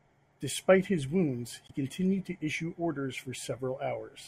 Despite his wounds, continued to issue orders for several hours.